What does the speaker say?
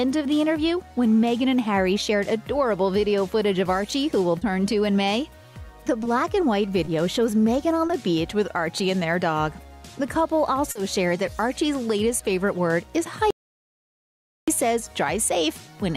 end of the interview when Meghan and Harry shared adorable video footage of Archie, who will turn two in May? The black and white video shows Meghan on the beach with Archie and their dog. The couple also shared that Archie's latest favorite word is hydrate says drive safe when